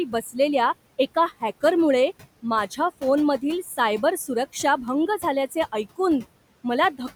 बसलेल्या एका हॅकरमुळे माझ्या फोनमधील सायबर सुरक्षा भंग झाल्याचे ऐकून मला